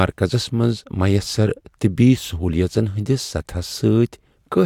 مرکزس منز میسر طبی سہولیژن ہندس سطحس سۭتۍ